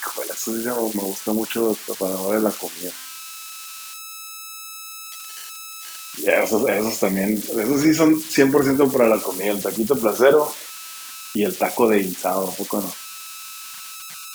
Híjole, eso sí se me gusta mucho para ahora la comida. Ya, esos, esos también, esos sí son 100% para la comida, el taquito placero y el taco de guisado, ¿a poco no?